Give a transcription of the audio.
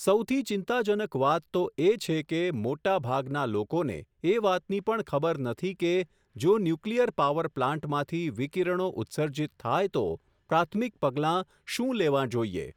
સૌથી ચિંતાજનક વાત તો એ છે કે, મોટાભાગના લોકોને, એ વાતની પણ ખબર નથી કે, જો ન્યુક્લિયર પાવર પ્લાન્ટમાંથી, વિકીરણો ઉત્સર્જિત થાય તો, પ્રાથમિક પગલાં શું લેવા જોઈએ?.